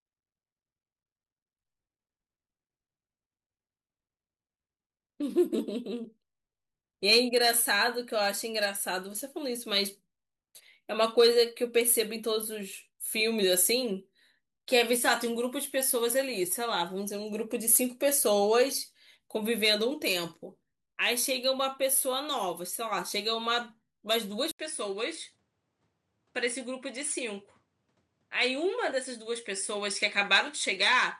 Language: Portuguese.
E é engraçado que eu acho engraçado você falando isso, mas é uma coisa que eu percebo em todos os filmes, assim. Que é, sei lá, tem um grupo de pessoas ali, sei lá, vamos dizer, um grupo de cinco pessoas convivendo um tempo. Aí chega uma pessoa nova, sei lá, chega uma, umas duas pessoas para esse grupo de cinco. Aí uma dessas duas pessoas que acabaram de chegar